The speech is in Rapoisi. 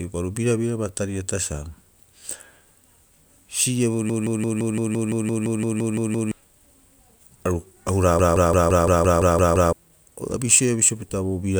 Aru birabiraba tari'ata sa, si'ieborii aru a huraabohara a bisioea bisio opita bo